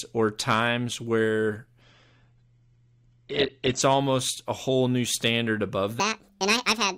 or times where it it's almost a whole new standard above that. And I I've had